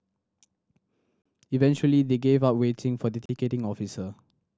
eventually they gave up waiting for the ticketing officer